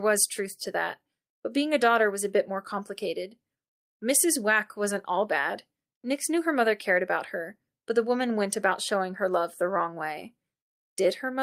was truth to that, but being a daughter was a bit more complicated. Mrs. Wack wasn't all bad. Nix knew her mother cared about her, but the woman went about showing her love the wrong way. Did her